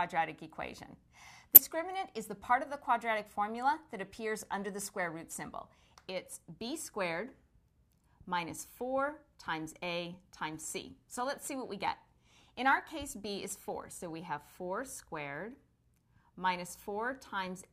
quadratic equation. The discriminant is the part of the quadratic formula that appears under the square root symbol. It's b squared minus 4 times a times c. So let's see what we get. In our case, b is 4, so we have 4 squared minus 4 times